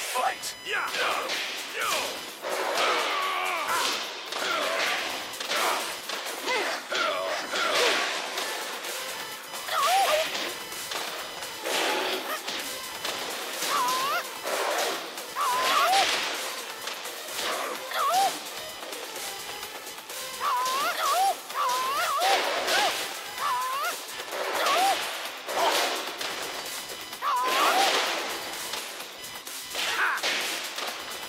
fight! Yeah! No! No!